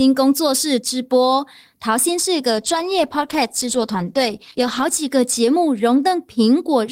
心工作室直播。桃心是一个专业 podcast 制作团队，有好几个节目荣登苹果